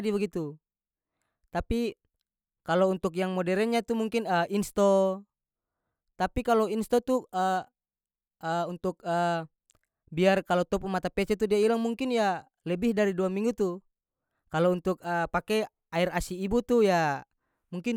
bagitu tapi kalo untuk yang moderennya tu mungkin insto tapi kalo insto tu untuk biar kalo tong pu mata pece tu dia ilang mungkin ya lebih dari dua minggu itu kalo untuk pake air asi ibu tu ya mungkin